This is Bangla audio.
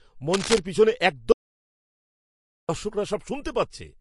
মঞ্চের পিছনে একদম দর্শকরা সব শুনতে পাচ্ছে।